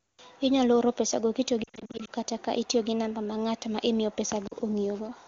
Inyalo oro pesago kitiyo gi Paybill kata tiyo gi namba ma ng'at ma imiyo pesago ong'eyogo.